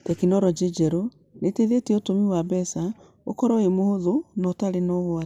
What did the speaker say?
Tekinoronjĩ njerũ nĩ ĩteithĩtie ũtũmi wa mbeca ukorwo wĩ mũ hũthũ na ũtarĩ na ũgwati